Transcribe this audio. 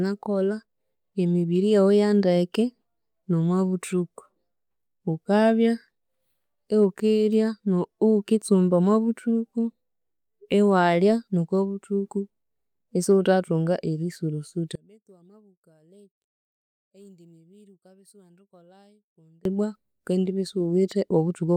iwanganakolha emibiri yawu yandeke, n'omwa buthuku, wukabya iwukirya no iwukitsumba omo buthuku, iwalya n'oko buthuku, isiwuthathunga erisurusutha, betu wamabuka late, eyindi mibiri wukabya isiwendikolhayu kundi ibbwa wukendibya isiwuwithe obuthuku